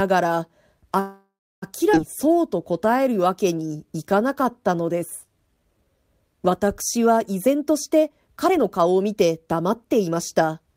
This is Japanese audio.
ながら、明らにそうと答えるわけにいかなかったのです。私は依然として彼の顔を見て黙っていました。